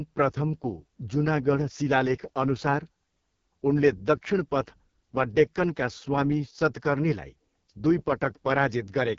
प्रथमको जुनागढ शिलालेखअनुसार उनले दक्षिणपथ वा डेक्कनका स्वामी सतकर्नीलाई दुई पटक पराजित गरेका